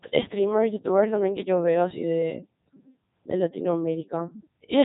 streamers, youtubers también que yo veo así de, de Latinoamérica. Y de